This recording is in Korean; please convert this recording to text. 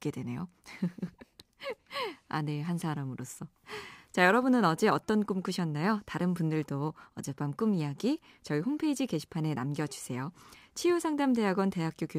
되네요. 아내의 한 사람으로서. 자, 여러분은 어제 어떤 꿈 꾸셨나요? 다른 분들도 어젯밤 꿈 이야기 저희 홈페이지 게시판에 남겨주세요. 치유상담대학원 대학교